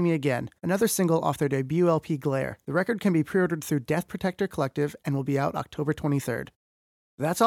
Me Again, another single off their debut LP Glare. The record can be pre ordered through Death Protector Collective and will be out October 23rd. That's all